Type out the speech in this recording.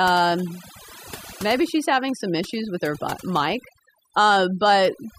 Um, maybe she's having some issues with her bu- mic. Uh, but